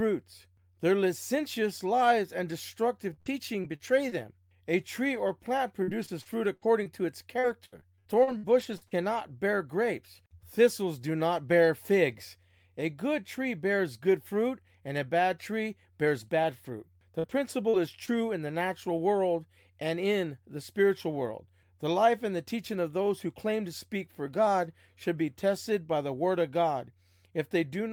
fruits. Their licentious lives and destructive teaching betray them. A tree or plant produces fruit according to its character. Thorn bushes cannot bear grapes. Thistles do not bear figs. A good tree bears good fruit, and a bad tree bears bad fruit. The principle is true in the natural world and in the spiritual world. The life and the teaching of those who claim to speak for God should be tested by the Word of God. If they do